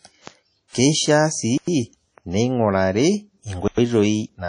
Keishaa sii neing'urari inkoitooi